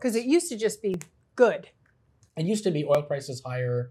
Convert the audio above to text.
Because it used to just be good. It used to be oil prices higher,